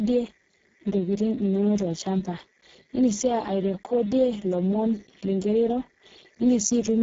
ntokitin inonok tolchamba iindim sii airecordie ilomon ingirara airo iindim sii aitumia